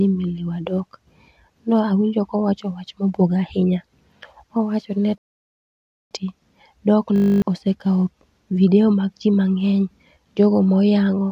ni Milly wa Dok. Ne awinjo kowacho wach mabuoga ahinya. Nowacho ne ti "Dok osekao video mag ji mang'eny, jogo moyango,